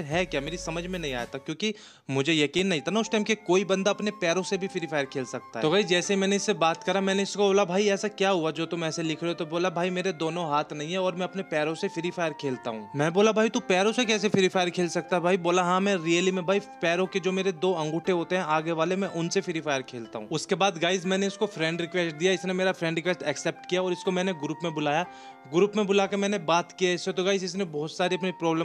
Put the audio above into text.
है क्या मेरी समझ में नहीं आया था क्योंकि मुझे यकीन नहीं था ना उस टाइम कि कोई बंदा अपने पैरों से भी फ्री फायर खेल सकता है तो भाई जैसे मैंने इससे बात करा मैंने इसको बोला भाई ऐसा क्या हुआ जो तुम ऐसे लिख रहे हो तो बोला भाई मेरे दोनों हाथ नहीं है और मैं अपने पैरों से फ्री फायर खेलता हूँ मैं बोला भाई तू पैरों से कैसे फ्री फायर खेल सकता है भाई बोला हाँ मैं रियली में भाई पैरों के जो मेरे दो अंगूठे होते हैं आगे वाले मैं उनसे फ्री फायर खेलता हूँ उसके बाद गाइज मैंने इसको फ्रेंड रिक्वेस्ट दिया इसने मेरा फ्रेंड रिक्वेस्ट एक्सेप्ट किया और इसको मैंने ग्रुप में बुलाया ग्रुप में बुला के मैंने बात किया इससे तो गाइज इसने बहुत सारी अपनी प्रॉब्लम